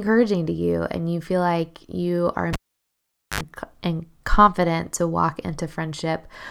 encouraging to you and you feel like you are and confident to walk into friendship